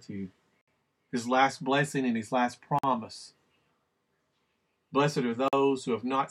beatitude, his last blessing, and his last promise. Blessed are those who have not